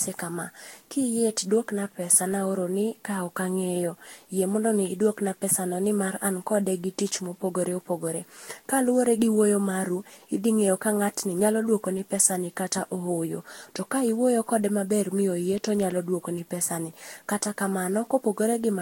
kama, 'kiyie tidwokna pesa naoroni ka ok ang'eyo. Yie mondo mi idwokna pesano ni mar an kode gi tich mopogore opogore.' Kaluwore gi wuoyo maru, idhing'eyo ka ng'atni nyalo duokoni pesani kata ohoyo. To ka iwuoyo kode maber mi oyie to onyalo duokoni pesani. Kata kamano, kopogore gi